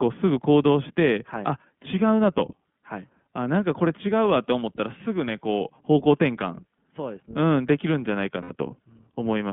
こうすぐ行動して、はい、あ違うなと、はい、あなんかこれ違うわって思ったらすぐねこう方向転換そうですね、うん、できるんじゃないかと、うん思いま